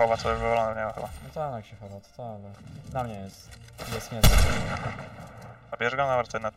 chowa, co już wywalone miała chyba. No to jak się chowa, to to, ale... Na mnie jest. Jest niezły. A bierz go na wartę, nad